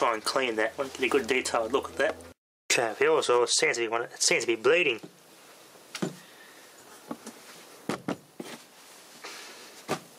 try and clean that one, get a good detailed look at that. Okay, here also it seems to be it seems to be bleeding.